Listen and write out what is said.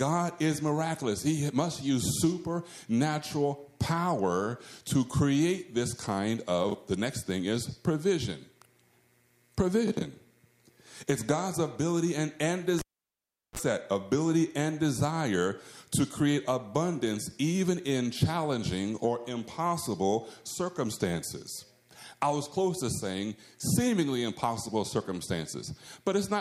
God is miraculous. He must use supernatural power to create this kind of, the next thing is provision. Provision. It's God's ability and, and that ability and desire to create abundance even in challenging or impossible circumstances. I was close to saying seemingly impossible circumstances. But it's not